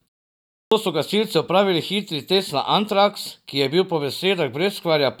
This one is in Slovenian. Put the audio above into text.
so gasilci opravili hitri test na antraks, ki je bil po besedah Breskvarja